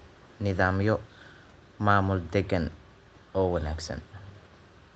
nidaamyo maamul deegaan oo wanaagsan.